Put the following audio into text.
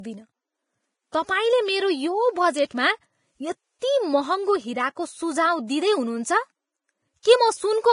सक्दिनँ तपाईँले मेरो यो बजेटमा यति महँगो हिराको सुझाउ दिँदै हुनुहुन्छ! के म सुनको